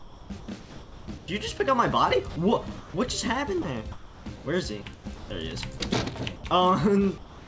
Did you just pick up my body? What? What just happened there? Where is he? There he is. Oh,